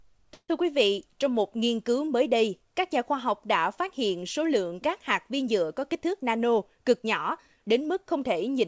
Thưa quý vị, trong một nghiên cứu mới đây, các nhà khoa học đã phát hiện số lượng các hạt vi nhựa có kích thước nano cực nhỏ đến mức không thể nhìn